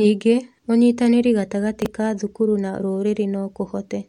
Ningĩ, ũnyitanĩri gatagatĩ ka thukuru na rũrĩrĩ no kũhote